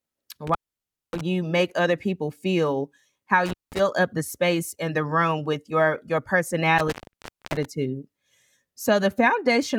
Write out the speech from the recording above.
you make other people feel, how fill up the space in the room with your your personality attitude. So, the foundational